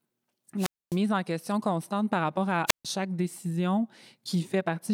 remise en question constante par rapport à, chaque décision qui fait partie,